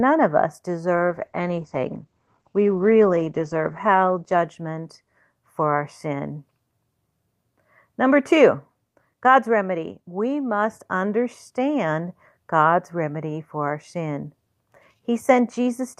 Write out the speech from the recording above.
none of us deserve anything. We really deserve hell, judgment for our sin. Number two, God's remedy. We must understand God's remedy for our sin. He sent Jesus to